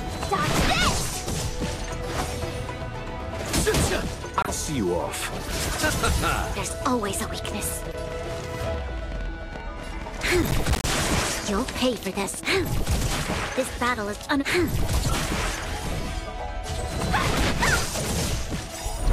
see you off. There's always a weakness. You'll pay for this. This battle is un...